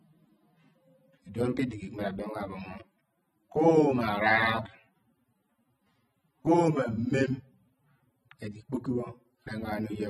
ku iduon ku idighi ku mi ra mem ghan pho mo ko-omo araar ko-omo amem ku edi ikpokri pho regno oye